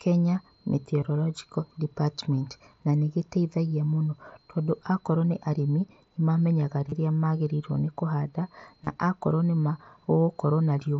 Kenya Meteorological Department, na nĩgĩteithagia mũno tondũ akorwo nĩ arĩmi, nĩmamenyaga rĩrĩa magĩrĩrĩrwo nĩ kũhanda na akorwo nĩ ma gũkorwo na riũa